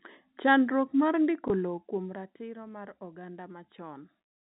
chendruok mar ndiko lowo kuom ratiro mar oganda machon